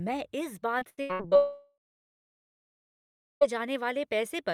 मैं इस बात से आग जाने वाले पैसे पर